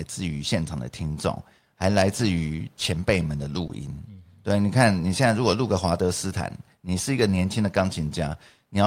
自于现场的听众，还来自于前辈们的录音。对，你看，你现在如果录个华德斯坦，你是一个年轻的钢琴家，你要